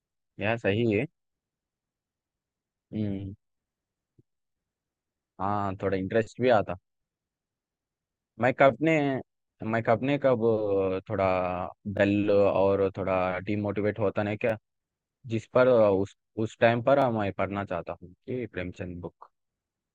यार सही है हम्म हाँ थोड़ा इंटरेस्ट भी आता मैं कब ने मैं कब ने कब थोड़ा डल और थोड़ा डिमोटिवेट होता नहीं क्या जिस पर उस उस टाइम पर मैं पढ़ना चाहता हूँ कि प्रेमचंद बुक